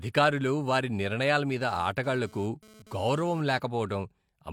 అధికారులు, వారి నిర్ణయాల మీద ఆటగాళ్లకు గౌరవం లేకపోవడం